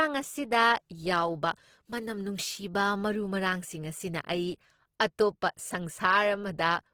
ꯑꯁꯤꯗ ꯌꯥꯎꯕ ꯃꯅꯝ ꯅꯨꯡꯁꯤꯕ ꯃꯔꯨ ꯃꯔꯥꯡꯁꯤꯡ ꯑꯁꯤꯅ ꯑꯩ ꯑꯇꯣꯞꯄ ꯁꯪꯁꯥꯔ ꯑꯃꯗ